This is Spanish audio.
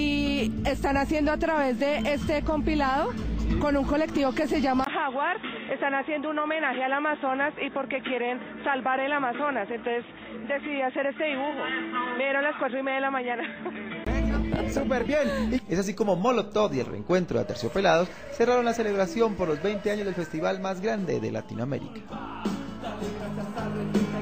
y están haciendo a través de este compilado con un colectivo que se llama Jaguar. Están haciendo un homenaje al Amazonas y porque quieren salvar el Amazonas. Entonces decidí hacer este dibujo. Me dieron las cuatro y media de la mañana. Súper bien. Es así como Molotov y el reencuentro de Terciopelados cerraron la celebración por los 20 años del festival más grande de Latinoamérica.